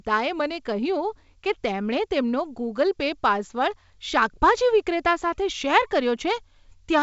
પિતાએ મને કહ્યું કે તેમણે તેમનો ગૂગલ પે પાસવર્ડ શાકભાજી વિક્રેતા સાથે શેર કર્યો છે